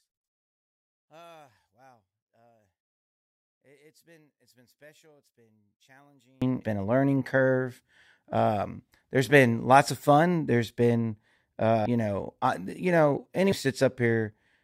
Uh, wow. Uh, it, has been it's been special. It's been challenging. been a learning curve. Um, there's been lots of fun. There's been, uh, you know, I, you know, anyone sits up here